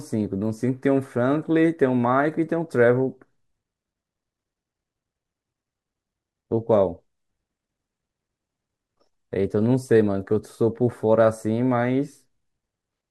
cinco No 5 tem um Franklin, tem um Mike e tem um Trevor, o qual? Eita, eu não sei, mano, que eu sou por fora assim, mas.